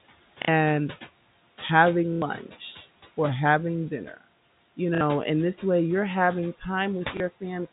and having lunch or having dinner. You know, and this way you're having time with your fam